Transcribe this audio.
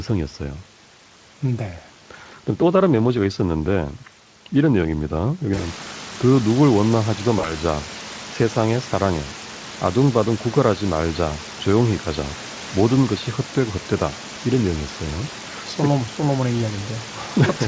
여성이었어요. 네. 그럼 또 다른 메모지가 있었는데 이런 내용입니다. 여기는 그 누굴 원망하지도 말자. 세상에 사랑해. 아둥바둥 구걸하지 말자. 조용히 가자. 모든 것이 헛되고 헛되다. 이런 내용이었어요. 솔로, 솔로몬의 이야기인데요.